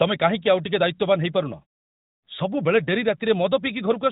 ତମେ କାହିଁକି ଆଉଟିକେ ଦାୟିତ୍ୱବାନ ହେଇପାରୁନ? ସବୁବେଳେ ଡେରି ରାତିରେ ମଦ ପିଇକି ଘରକୁ